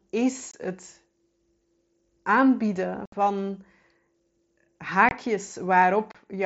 is het aanbieden van haakjes waarop jouw